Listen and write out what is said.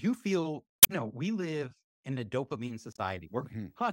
you feel, you know, we live in a dopamine society. We're mm-hmm.